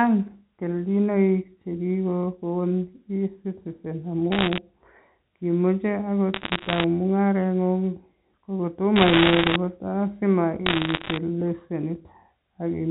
Chaang keljinaik che kikokoon e citizen amuun imache akoot itau mungaret nguung ko kotomah inyoruu ko lazima itil leshenit